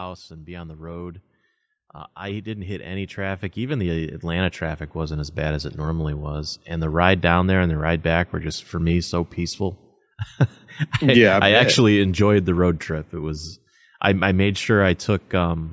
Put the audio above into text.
house and be on the road uh, I didn't hit any traffic. Even the Atlanta traffic wasn't as bad as it normally was. And the ride down there and the ride back were just for me so peaceful. I, yeah, I, actually enjoyed the road trip. It was I, I made sure I took um,